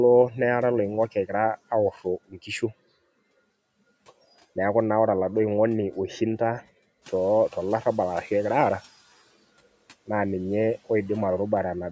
neara iloingok ekira aaorro inkishu, neeku naa wore oladuo oingoni oishinda tolarabal arashu ekira aara, naa ninye oidim aturrubare